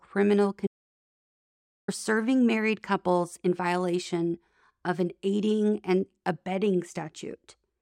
criminal serving married couples in violation of an aiding and abetting statute.